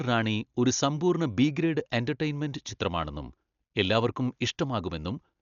റാണി ഒരു സമ്പൂർണ്ണ B grade entertainment ചിത്രമാണെന്നും എല്ലാവർക്കും ഇഷ്ടമാകുമെന്നും